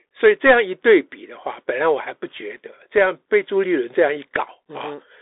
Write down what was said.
所以这样一对比的话，本来我还不觉得，这样被朱立伦这样一搞啊，